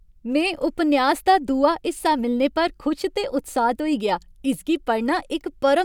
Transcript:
में उपन्यास दा दूआ हिस्सा मिलने पर खुश ते उत्साहत होई गेआ। इसगी पढ़ना इक परम